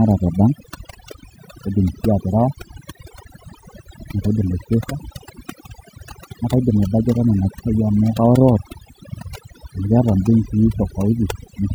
naata te bank naa akaidim aisefa naa kaidim aibajeta nena pisai amu kaorriworr, eniata ebenki tofauti